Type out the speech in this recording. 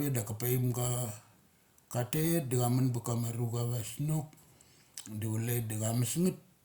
daka paimga katet dak kamun ba kama arucha avasock du chule da cha mesngeth,